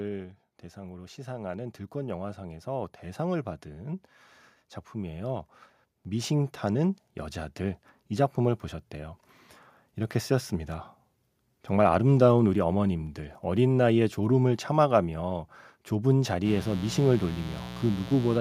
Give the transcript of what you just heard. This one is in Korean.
대상으로 시상하는 들꽃 영화상에서 대상을 받은 작품이에요. 미싱 타는 여자들 이 작품을 보셨대요. 이렇게 쓰였습니다. 정말 아름다운 우리 어머님들, 어린 나이에 졸음을 참아가며 좁은 자리에서 미싱을 돌리며 그 누구보다